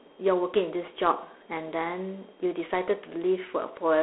your working in this job and then you decide to leave for whatever